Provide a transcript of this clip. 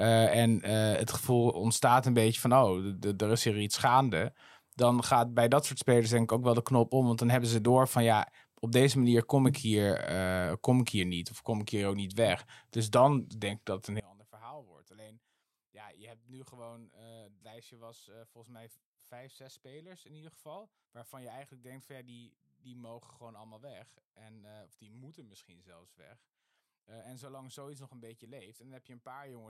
en het gevoel ontstaat een beetje van, oh, er is hier iets gaande dan gaat bij dat soort spelers denk ik ook wel de knop om. Want dan hebben ze door van ja, op deze manier kom ik hier, eh, kom ik hier niet. Of kom ik hier ook niet weg. Dus dan denk ik dat het een heel ander verhaal wordt. Alleen, ja, je hebt nu gewoon, eh, het lijstje was eh, volgens mij vijf, zes spelers in ieder geval. Waarvan je eigenlijk denkt van ja, die, die mogen gewoon allemaal weg. En, of die moeten misschien zelfs weg. Eh, en zolang zoiets nog een beetje leeft. En dan heb je een paar jongens